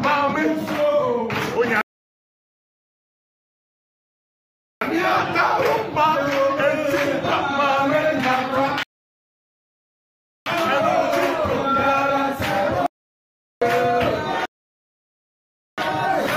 Onyame ata wo pa yo.